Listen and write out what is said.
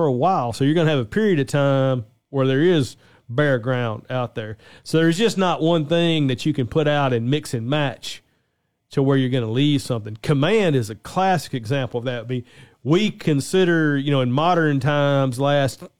a while. So you're going to have a period of time where there is bare ground out there. So there's just not one thing that you can put out and mix and match to where you're going to leave something. Command is a classic example of that. I mean, we consider, you know, in modern times, last